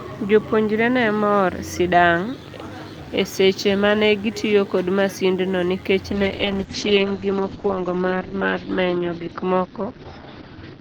Jopuonjre ne mor sidang'eseche mane gitiyo kod masind no, nikech ne en chieng' gi mokuongo mar mar menyo gik moko